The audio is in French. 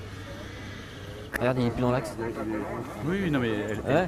Regarde, il est plus dans l'axe. Oui, non mais elle,